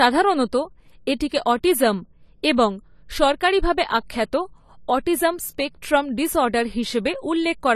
সাধারণত এটাকে অটিজম এবং সরকারীভাবে আখ্যাত অটিজম স্পেকট্রাম ডিসঅর্ডার হিসাবে উল্লেখ করা